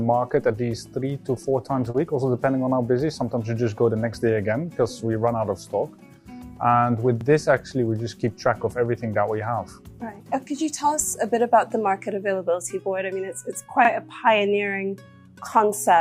market at least three to four times a week, also depending on how busy. Sometimes you just go the next day again because we run out of stock. And with this, actually, we just keep track of everything that we have. Right. Uh, could you tell us a bit about the Market Availability Board? I mean, it's, it's quite a pioneering concept